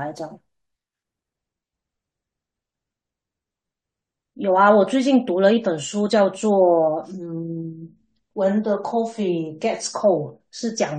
来这样。有啊，我最近读了一本书，叫做嗯。When the coffee gets cold 是讲